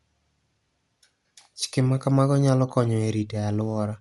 Chike ma kamago nyalo konyo e rito aluora.